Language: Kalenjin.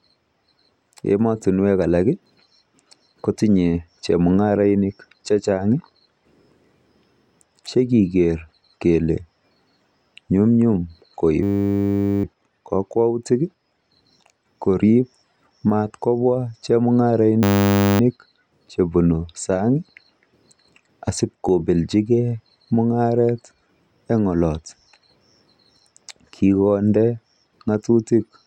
Ematinwek alak kotinyei chemung'arainik che chan'g che kiker kele nyumnyum koip kokwautik korip matkobwa chemung'aroinik chepunu san'g asip kopelchigei mung'are eng olot. Kikonde ng'atutik